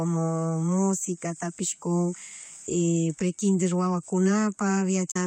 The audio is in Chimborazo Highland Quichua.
como musicatapisk kun y prequinder wawakuapak yachachina